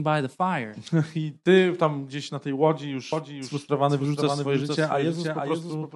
by the fire. I ty tam gdzieś na tej łodzi już sfrustrowany wyrzucasz swoje życie, a Jezus po prostu